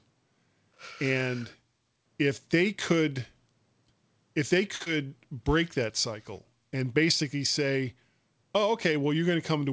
And if they could if they could break that cycle and basically say, "Oh, okay, well you're going to come to